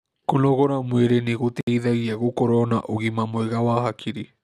Kũnogora mwĩri nĩgũteithagia gukorwo na ũgima mwega wa hakiri.